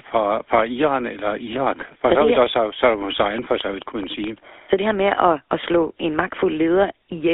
fra, fra Iran eller Irak? For så, så vidt her... også Saddam Hussein, for så vidt kunne man sige. Så det her med at, at slå en magtfuld leder ihjel,